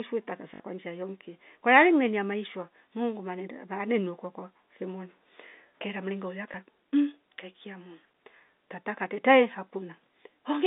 weshu weta kaza kwa njia yomki kwa yali menia maishwa mungu manenda vane mlokwakwa fimona. Kera mlingola uliaka mhh kakia moni tata kateta ye hakuna